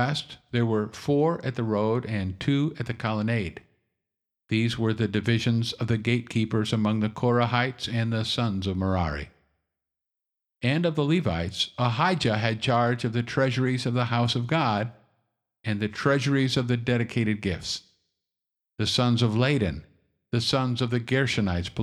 west, there were four at the road and two at the colonnade. These were the divisions of the gatekeepers among the Korahites and the sons of Merari and of the Levites, Ahijah had charge of the treasuries of the house of God and the treasuries of the dedicated gifts. The sons of Ladan, the sons of the Gershonites